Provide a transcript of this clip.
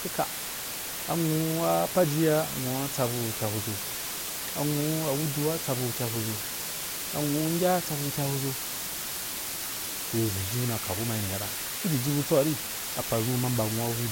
keke anwu ana apaja ra anwua tsabu kyahoʒo anwu’u awudu tsabu kyahoʒo, a nwuu ngya tsabu kyahoʒo, be ʒen jiu na ka koma umi kata ijiji butso wari apadz. un kuma mba nwuara kuri